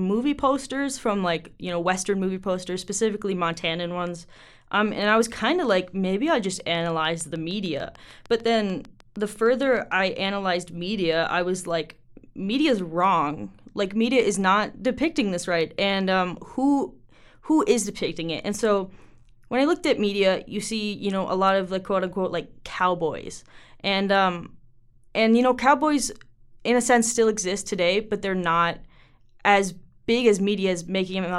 movie posters from like you know Western movie posters, specifically Montanan ones. Um, and I was kind of like, maybe I just analyzed the media. But then the further I analyzed media, I was like, media's wrong. Like media is not depicting this right, and um, who who is depicting it? And so when I looked at media, you see, you know, a lot of like quote unquote like cowboys, and um, and you know, cowboys in a sense still exist today, but they're not as big as media is making them